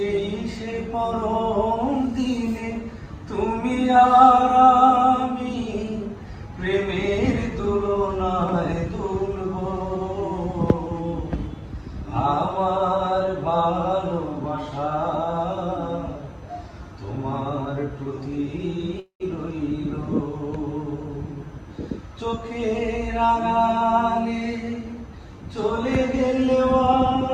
সেই সে পরম দিনে তুমি আর আমি প্রেমের চোখের আড়ালে চলে গেলে